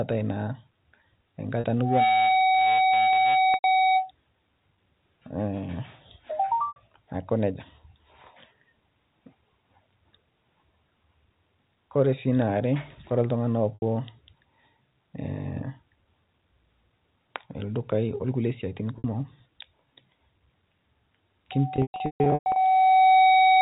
eatai naa nkata niwon aar aloo te nkejek aiko nejaa kore sii naare kore ltungana epuo ldukai olkulie siatin kumok kintesioyo